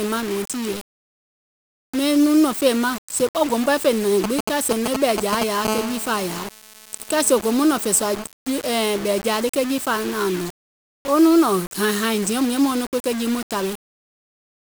sèè wo gòum ɓɛɛ fè nɛ̀ŋ gbiŋ kɛɛ sèè nɔŋ ɓɛ̀ɛ̀jȧa yaȧa ke jiifȧa yaȧa, kɛɛ sèè wò goum nɔŋ nɔ̀ŋ fè sùȧ ɓɛ̀ɛ̀jȧa ke jiifȧa naȧaŋ nɔ̀ŋ, wo nɔŋ nɔ̀ŋ hȧìŋ hȧìŋ diɛum yɛmɛ̀um nɔŋ kuii ke jii mɔɛ̀ŋ tawe,